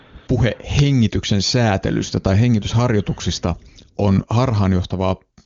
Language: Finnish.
puhe hengityksen säätelystä tai hengitysharjoituksista on harhaanjohtavaa